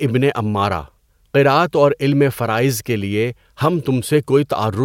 ابنِ عَمّارہ، قراءت اور علمِ فرائض کے لیے ہم تم سے کوئی تعرُّض